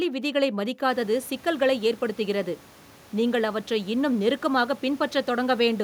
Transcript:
விதிகளை மதிக்காதது சிக்கல்களை ஏற்படுத்துகிறது, நீங்கள் அவற்றை இன்னும் நெருக்கமாகப் பின்பற்றத் தொடங்க வேண்டும்.